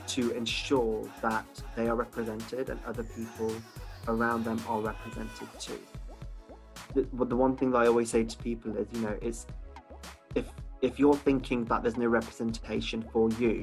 to ensure that they are represented and other people around them are represented too. The, the one thing that I always say to people is, you know, is if if you're thinking that there's no representation for you,